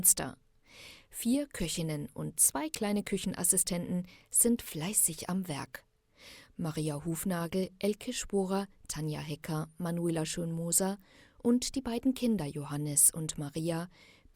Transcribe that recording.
Vier Köchinnen und zwei kleine Küchenassistenten sind fleißig am Werk. Maria Hufnagel, Elke Sporer, Tanja Hecker, Manuela Schönmoser und die beiden Kinder Johannes und Maria